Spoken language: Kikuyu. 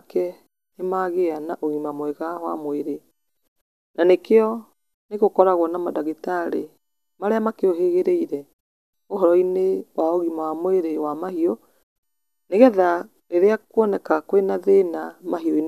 make nĩ magĩa na ũgima mwega wa mwĩrĩ. Na nĩkĩo nĩgũkoragwo na mandagĩtarĩ marĩa makĩũhĩgĩrĩire ũhoro-inĩ wa ũgima wa mwĩrĩ wa mahiũ nĩgetha rĩrĩa kuoneka kwĩna thĩna mahiũ-inĩ